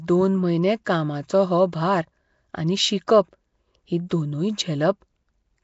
दोन म्हयने कामाचो हो भार आनी शिकप हीं दोनूय झेलप